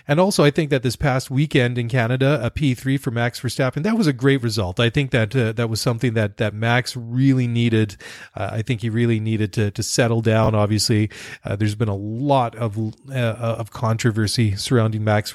And also, I think that this past weekend in Canada, a P3 for Max Verstappen, that was a great result. I think that uh, that was something that, that Max really needed. Uh, I think he really needed to, to settle down. Obviously, uh, there's been a lot of, uh, of controversy surrounding Max